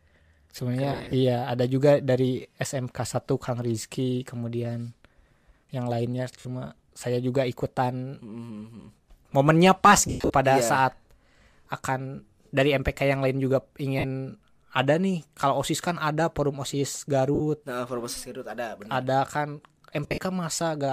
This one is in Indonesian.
sebenarnya okay. iya ada juga dari SMK 1 Kang Rizky kemudian yang lainnya cuma saya juga ikutan mm-hmm. momennya pas gitu pada yeah. saat akan dari MPK yang lain juga ingin ada nih kalau osis kan ada forum osis Garut nah, forum osis Garut ada benar. ada kan MPK masa gak